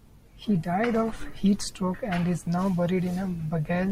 He died of heat-stroke and is now buried in Bagail